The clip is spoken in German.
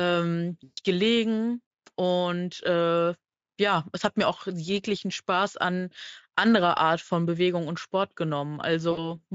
ähm, nicht gelegen und äh, ja, es hat mir auch jeglichen Spaß an andere Art von Bewegung und Sport genommen. Also